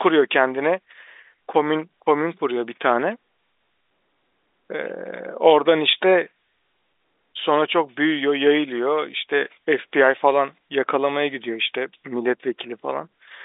kuruyor kendine. Komün komün kuruyor bir tane. Ee, oradan işte sonra çok büyüyor, yayılıyor. İşte FBI falan yakalamaya gidiyor işte milletvekili falan.